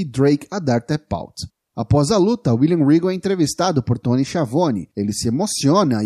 Drake a dar tap out. Após a luta, William Regal é entrevistado por Tony Schiavone. Ele se emociona